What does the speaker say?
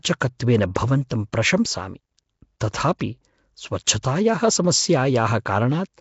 पाचकत्वेन भवन्तं प्रशंसामि, तथापि स्वच्छतायाः समस्यायाः कारणात्